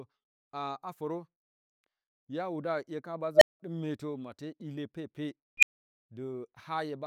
a, a fə rə ya wudə a, hye ka ɓa ɗɨm metə, na te ɗile pepe, dɨ haa hye